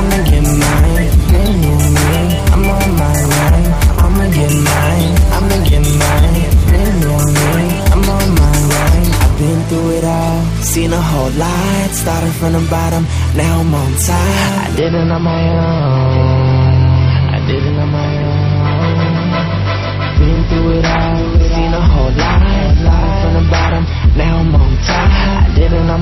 through it all Seen a whole lot, started from the bottom Now I'm on top I did it on my own I did it on my own Been through it all Seen a whole lot, started from the bottom Now I'm on top I did it on